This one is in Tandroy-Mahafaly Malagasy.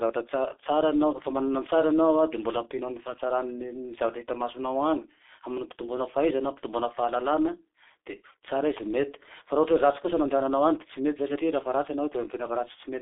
zavatra tsa-tsara enao, rehefa manana ny tsara enao a, de mbola ampinao ny fahatsarany le zavatra hita masonao agne, hanampitomboanao fahaizana, hampitomboana fahalalana, de tsara izy mety, fa ohatra ka ratsy koa ny andehananao agne tsy mety zay satria rehefa ratsy enao de ampia hafa ratsy, tsy